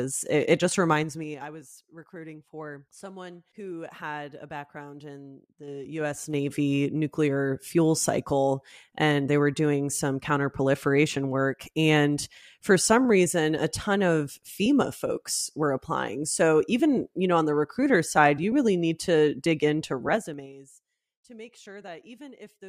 was. It, it just reminds me, I was recruiting for someone who had a background in the US Navy nuclear fuel cycle, and they were doing some counter proliferation work. And for some reason, a ton of FEMA folks were applying. So even, you know, on the recruiter side, you really need to dig into resumes to make sure that even if